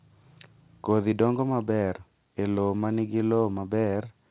Kodhi dongo maber e lowo ma nigi lowo maber